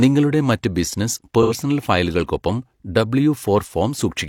നിങ്ങളുടെ മറ്റ് business, personal ഫയലുകൾക്കൊപ്പം ഡബ്ല്യു ഫോർ ഫോം സൂക്ഷിക്കുക.